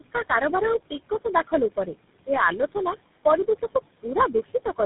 ଟଙ୍କା କାରବାର ଆଉ ଟିକସ ଦାଖଲ ଉପରେ ଏ ଆଲୋଚନା ପରିବେଶକୁ ପୂରା ଦୂଷିତ